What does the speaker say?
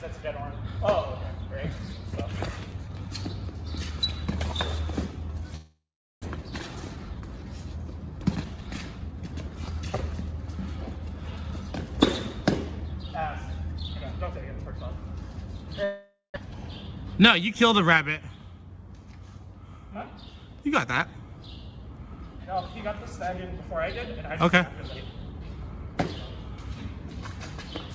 that's dead arm. Oh, okay, great. So. No, you killed a rabbit. Huh? You got that. No, he got the stag in before I did, and I just okay.